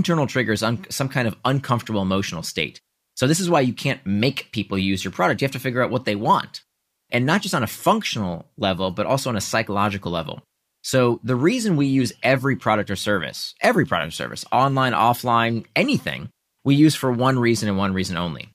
internal trigger is un- some kind of uncomfortable emotional state. So, this is why you can't make people use your product. You have to figure out what they want. And not just on a functional level, but also on a psychological level. So the reason we use every product or service, every product or service, online, offline, anything, we use for one reason and one reason only.